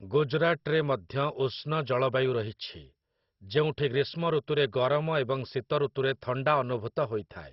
ଗୁଜରାଟରେ ମଧ୍ୟ ଉଷ୍ଣ ଜଳବାୟୁ ରହିଛି, ଯେଉଁଠି ଗ୍ରୀଷ୍ମଋତୁରେ ଗରମ ଏବଂ ଶୀତଋତୁରେ ଥଣ୍ଡା ଅନୁଭୂତ ହୋଇଥାଏ ।